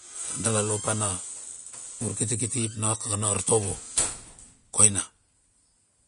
dala lopa na urkitikiti ap na kaka na artovo koina.